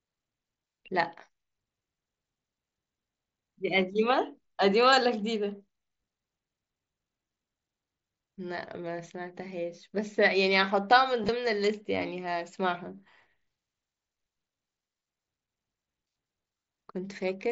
لا دي قديمه قديمه ولا جديده لا ما سمعتهاش بس يعني هحطها من ضمن الليست يعني هسمعها كنت فاكر